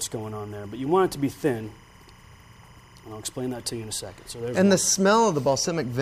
going on there. But you want it to be thin. And I'll explain that to you in a second. So there's and one. the smell of the balsamic